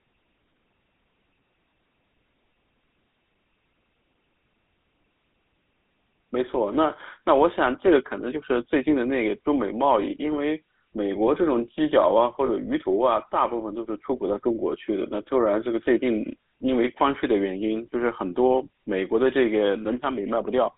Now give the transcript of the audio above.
没错，那那我想这个可能就是最近的那个中美贸易，因为美国这种鸡脚啊或者鱼头啊，大部分都是出口到中国去的。那突然这个最近因为关税的原因，就是很多美国的这个农产品卖不掉，